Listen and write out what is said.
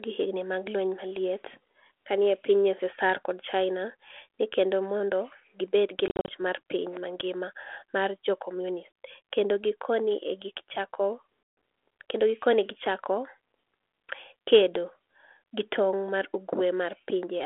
gi hignii mag lweniy maliet kani e piniy USSR kod Chinia ni e kedo monido gibed gi loch mar piniy manigima mar jo Komuniist kenido gikoni e ni e gichako kedo e tonig ' ma yo ugwe mar pinije